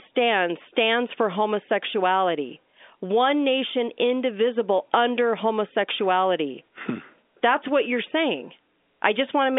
stands stands for homosexuality. One nation indivisible under homosexuality. Hmm. That's what you're saying. I just want to